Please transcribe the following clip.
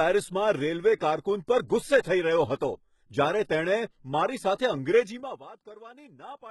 પેરિસમાં રેલવે કારકુન પર ગુસ્સે થઈ રહ્યો હતો જ્યારે તેણે મારી સાથે અંગ્રેજીમાં વાત કરવાની ના